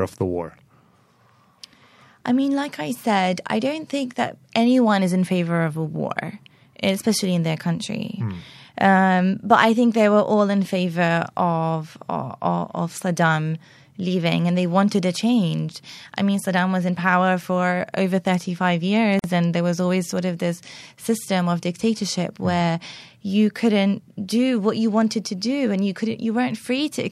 of the war? I mean, like I said, I don't think that anyone is in favor of a war, especially in their country. Mm. Um, but I think they were all in favor of, of, of Saddam leaving and they wanted a change. I mean, Saddam was in power for over 35 years, and there was always sort of this system of dictatorship hmm. where you couldn't do what you wanted to do and you couldn't you weren't free to